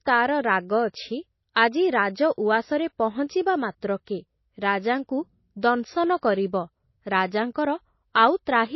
ତା’ର ରାଗ ଅଛି, ଆଜି ରାଜ ଉଆସରେ ପହଁଚିବା ମାତ୍ରକେ ରାଜାଙ୍କୁ ଦଂଶନ କରିବ, ରାଜାଙ୍କର ଆଉ ତ୍ରାହି